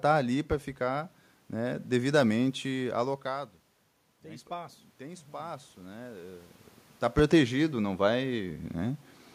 está ali para ficar né, devidamente alocado. Tem né? espaço. Tem espaço, uhum. né? Está eh, protegido, não vai. Né?